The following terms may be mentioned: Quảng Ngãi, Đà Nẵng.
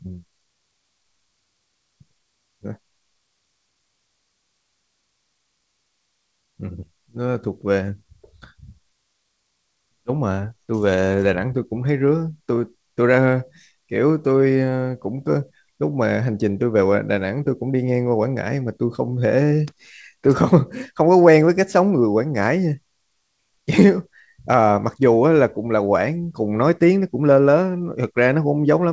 ừ. Nó nó thuộc về đúng mà tôi về Đà Nẵng tôi cũng thấy rứa tôi tôi ra kiểu tôi ờ, cũng có lúc mà hành trình tôi về Quà- Đà Nẵng tôi cũng đi ngang qua Quảng Ngãi mà tôi không thể tôi không không có quen với cách sống người Quảng Ngãi nha kiểu à, mặc dù á là cũng là Quảng cùng nói tiếng nó cũng lơ lớ nó- thực ra nó cũng không giống lắm